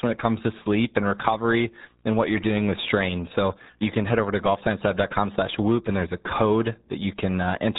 when it comes to sleep and recovery and what you're doing with strain. So you can head over to golfsciencelab.com slash whoop and there's a code that you can uh, enter